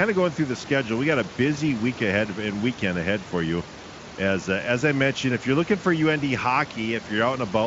of going through the schedule. We got a busy week ahead and weekend ahead for you. As uh, as I mentioned, if you're looking for UND hockey, if you're out and about